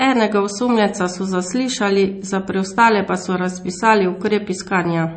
enega osumljenca so zaslišali, za preostale pa so razpisali ukrep iskanja.